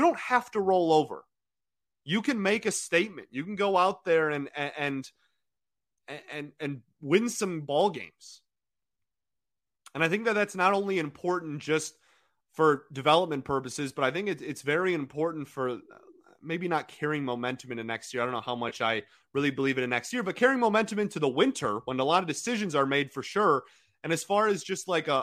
don't have to roll over. You can make a statement. You can go out there and and and and win some ball games. And I think that that's not only important just for development purposes, but I think it's it's very important for uh, maybe not carrying momentum into next year. I don't know how much I really believe in next year, but carrying momentum into the winter when a lot of decisions are made for sure. And as far as just like a,